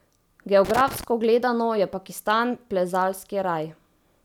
Geografsko gledano je Pakistan plezalski raj.